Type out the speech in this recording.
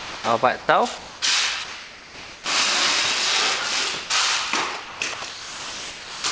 all by itself.